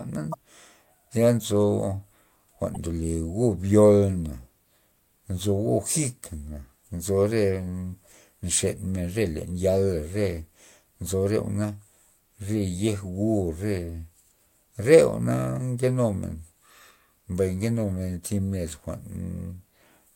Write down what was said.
jwa'na nana zya nzo jwa'n ndole go byol per nzo ho jik na nzo re nxel re len yal na per ñe nzo re jwa'na re yej go chele re jwa'na ngenumen mbay nkemuen thi jwa'n ndole